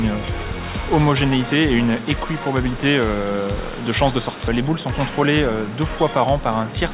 une homogénéité et une équiprobabilité euh, de chance de sortie. Les boules sont contrôlées euh, deux fois par an par un tiers